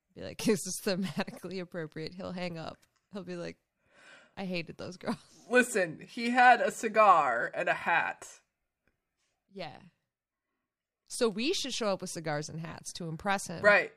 Yeah. Be like, is this thematically appropriate? He'll hang up. He'll be like, I hated those girls. Listen, he had a cigar and a hat. Yeah. So we should show up with cigars and hats to impress him. Right.